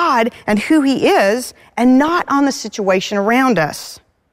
God and who He is and not on the situation around us.